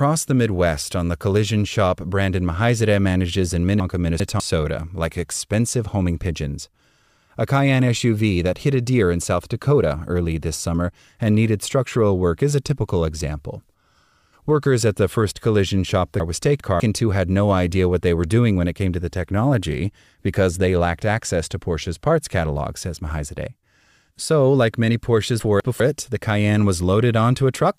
across the Midwest on the collision shop Brandon Mahizadeh manages in Minnetonka, Minnesota, like expensive homing pigeons. A Cayenne SUV that hit a deer in South Dakota early this summer and needed structural work is a typical example. Workers at the first collision shop the car was taken to had no idea what they were doing when it came to the technology because they lacked access to Porsche's parts catalog, says Mahizadeh. So, like many Porsches before it, the Cayenne was loaded onto a truck